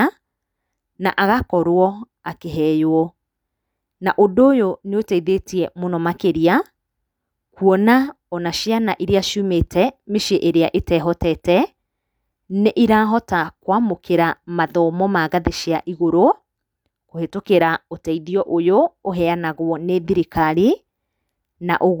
na agakorwo akĩheywo. Na ũndũ ũyũ nĩũteithĩtie mũno makĩria kuona ona ciana iria ciumĩte mĩciĩ ĩrĩa ĩtehotete nĩirahota kwamũkĩra mathomo ma ngathĩ cia igũrũ kĩhĩtũkĩra ũteithio ũyũ ũheyanagwo nĩ thirikari. Na